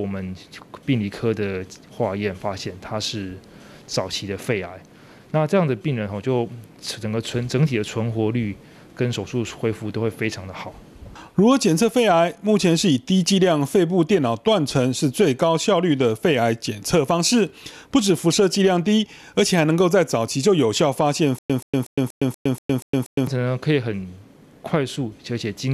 们病理科的化验，发现它是早期的肺癌。那这样的病人吼，就整个存整体的存活率跟手术恢复都会非常的好。如何检测肺癌？目前是以低剂量肺部电脑断层是最高效率的肺癌检测方式，不止辐射剂量低，而且还能够在早期就有效发现肺子呢，可以很快速，而且精